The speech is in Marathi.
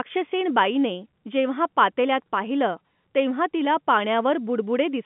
राक्षसीणबाईने जेव्हा पातेल्यात पाहिलं तेव्हा तिला पाण्यावर बुडबुडे